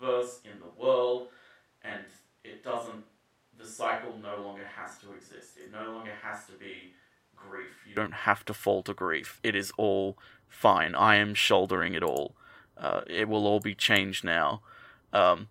universe, in the world, and it doesn't. The cycle no longer has to exist. It no longer has to be grief. You don't have to fall to grief. It is all fine, I am shouldering it all. Uh, it will all be changed now. Um,